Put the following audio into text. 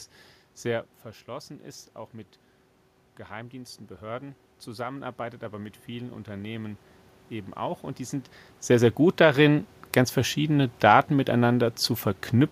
es sehr verschlossen ist, auch mit Geheimdiensten, Behörden zusammenarbeitet, aber mit vielen Unternehmen eben auch. Und die sind sehr, sehr gut darin, ganz verschiedene Daten miteinander zu verknüpfen